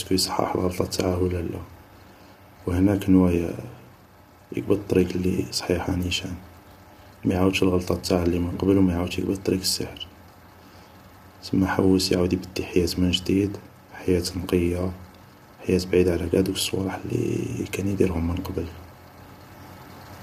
ايسكو يصحح الغلطة تاعه ولا لا ، و هناك نوا يقبط الطريق اللي صحيحة نيشان ، ميعاودش الغلطات التاعه اللي من قبل و مايقبطش طريق السحر ، سما حوس عاود يبدي حياة من جديد ، حياة نقية ، حياة بعيدة علا قاع هدوك الصوالح اللي كان يديرهم من قبل ،